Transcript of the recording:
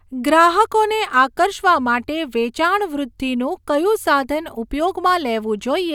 ગ્રાહકોને આકર્ષવા માટે વેચાણવૃધ્ધિનું કયું સાધન ઉપયોગમાં લેવું જોઈએ